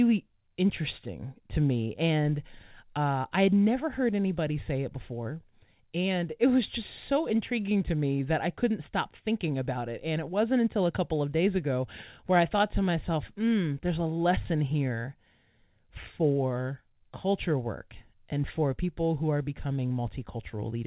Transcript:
really interesting to me, and uh, I had never heard anybody say it before. And it was just so intriguing to me that I couldn't stop thinking about it. And it wasn't until a couple of days ago where I thought to myself, mm, there's a lesson here for culture work and for people who are becoming multicultural